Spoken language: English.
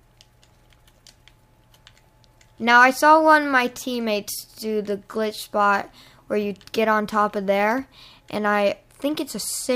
Now I saw one of my teammates do the glitch spot where you get on top of there, and I think it's a sick